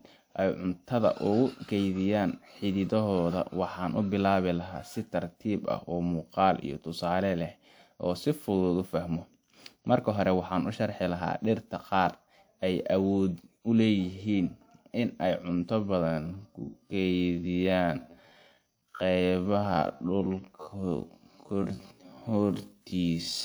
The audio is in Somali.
ay cuntada ugu kaydiyaan xididdadooda, waxaan u bilaabi lahaa si tartiib ah oo muuqaal iyo tusaale leh si uu si fudud u fahmo. Marka hore, waxaan u sharxi lahaa in dhirta qaar ay awood u leeyihiin in ay cunto badan ku keydiyaan qeybaha dhulka hoostiisa